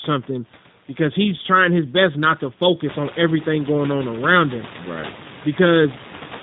something because he's trying his best not to focus on everything going on around him. Right. Because